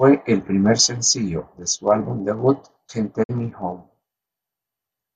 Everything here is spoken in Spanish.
Fue el primer sencillo de su álbum debut "Can't Take Me Home".